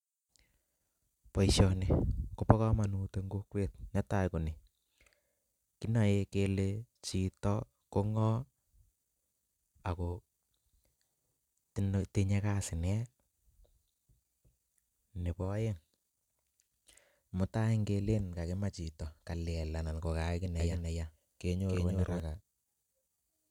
Boishoni kobokomonut en kokwet, netaa konii, kinoe kele chito ko ng'o ako tinye kasi nee, nebo oeng mutai ng'eleen kimoe chito kalel anan ko kayai kiit netai kenyoru araka.